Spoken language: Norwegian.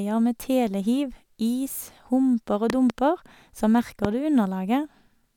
med telehiv , is, humper og dumper så merker du underlaget.